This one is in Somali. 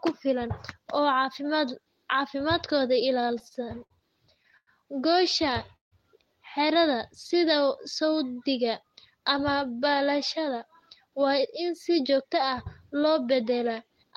kufilan oo cafimaadkooda ilaalisa, goosha xeerada ama balashada waa in si joogta ah loo badalaa